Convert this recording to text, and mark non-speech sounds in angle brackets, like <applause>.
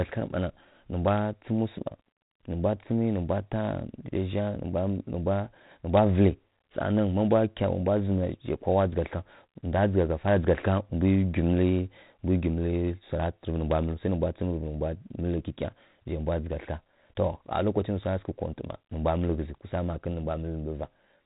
thlǝgha mma na nǝ mbwa tsǝmǝ swu mma nǝ mbwa <unintelligible> saˈa nan má mbwa kya nǝ mbwa zǝmǝ na <unintelligible> mbwi gwi mǝlǝw swara tsǝrǝvǝ nǝ mbwa mǝlǝw sai mbwa tsǝmǝrǝvǝ nǝ mbwa mǝlǝ kyikya zhai mbwa ndzǝgha thlǝgha. To ƙha lokaci nǝ swa sǝghǝ kontǝ mma nǝ mbwa mǝlǝ ghǝzǝ kusa makǝn nǝ mbwa mǝlǝ mbǝ va